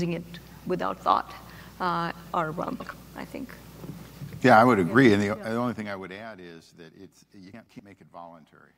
it without thought uh, are welcome, I think. Yeah, I would agree. And the, yeah. the, only thing I would add is that it's you can't make it voluntary.